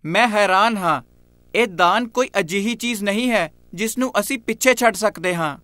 ਮੈਂ ਹੈਰਾਨ ਹਾਂ! ਇਹ ਦਾਨ ਕੋਈ ਅਜਿਹੀ ਚੀਜ਼ ਨਹੀਂ ਹੈ ਜਿਸ ਨੂੰ ਅਸੀਂ ਪਿੱਛੇ ਛੱਡ ਸਕਦੇ ਹਾਂ।